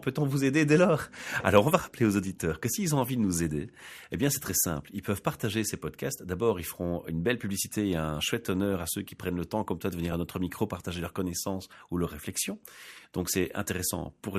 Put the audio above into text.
peut-on vous aider dès lors Alors, on va rappeler aux auditeurs que s'ils ont envie de nous aider, eh bien, c'est très simple. Ils peuvent partager ces podcasts. D'abord, ils feront une belle publicité et un chouette honneur à ceux qui prennent le temps, comme toi, de venir à notre micro partager leurs connaissances ou leurs réflexions. Donc, c'est intéressant pour